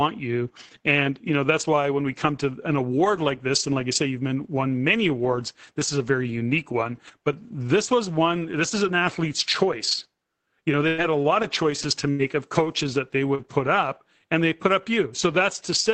you. And, you know, that's why when we come to an award like this, and like I say, you've been, won many awards, this is a very unique one. But this was one, this is an athlete's choice. You know, they had a lot of choices to make of coaches that they would put up, and they put up you. So that's to